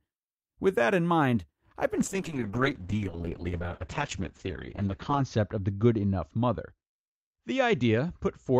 With that in mind, I've been thinking a great deal lately about attachment theory and the concept of the good enough mother. The idea, put forth